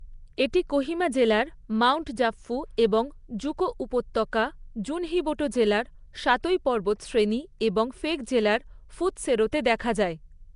এটি কোহিমা জেলার মাউণ্ট জাপফু এবং জুকো উপত্যকা, জুনহিবোটো জেলার সাতোই পর্বতশ্রেণী এবং ফেক জেলার প্‌ফুতসেরোতে দেখা যায়।